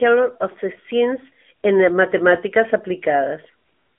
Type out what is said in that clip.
Bachelor of Science en Matemáticas aplicadas.